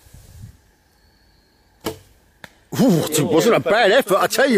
Ooh, it wasn't a bad effort, I tell you